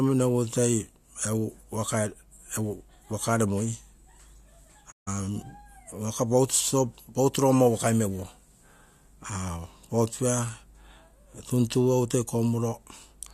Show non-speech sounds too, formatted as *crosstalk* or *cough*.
eromino egu toi egu wakai mui: *hesitation* wakabout soft boat nogomo egu work ee meguo *hesitation* boat fare tuntugu egu toi komuro